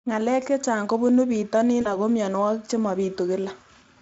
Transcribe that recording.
Ng'alek chechang' kopunu pitonin ako mianwogik che mapitu kila